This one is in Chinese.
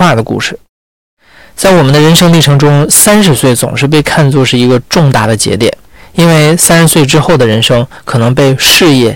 话的故事。在我们的人生历程中，三十岁总是被看作是一个重大的节点，因为三十岁之后的人生可能被事业、